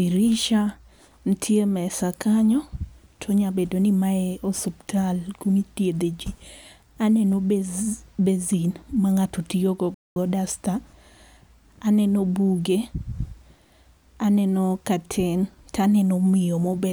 dirisha, nite mesa kanyo, to onya bedo ni mae osiptal ku mi ithiedhe ji aneno basin ma ng'ato tiyo go gogo dasta, aneno buge ,aneno curtain to aneno miyo ma obet